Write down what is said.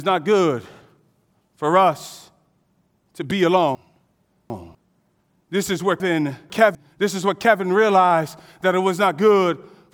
not good for us to be alone. This is where Kevin, this is what Kevin realized that it was not good